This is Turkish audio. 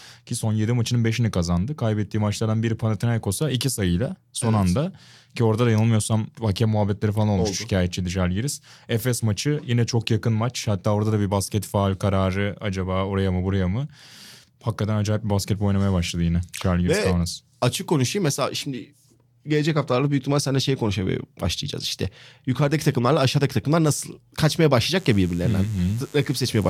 Ki son 7 maçının 5'ini kazandı. Kaybettiği maçlardan biri Panathinaikos'a 2 sayıyla son evet. anda. Ki orada da yanılmıyorsam hakem muhabbetleri falan olmuş Oldu. şikayetçiydi Şalgiris. Efes maçı yine çok yakın maç. Hatta orada da bir basket faal kararı acaba oraya mı buraya mı? Hakikaten acayip bir basketbol oynamaya başladı yine Şalgiris Kaunas. Açık konuşayım mesela şimdi gelecek haftalarda büyük ihtimal seninle şey konuşmaya başlayacağız işte. Yukarıdaki takımlarla aşağıdaki takımlar nasıl kaçmaya başlayacak ya birbirlerinden. Hı hı. Rakip seçmeye